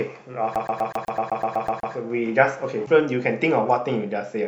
or we can just okay different you can think of what thing you just say